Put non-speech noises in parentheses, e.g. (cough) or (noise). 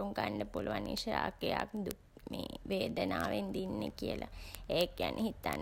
ගන්ඩ පුළුවන් නේ ශාකයක් (hesitation) වේදනාවෙන්ද ඉන්නේ කියලා. ඒ කියන්නේ හිතන්ඩකො